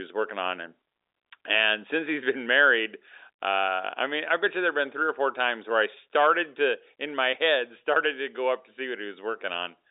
was working on. And, and since he's been married, uh, I mean, I bet you there have been three or four times where I started to, in my head, started to go up to see what he was working on.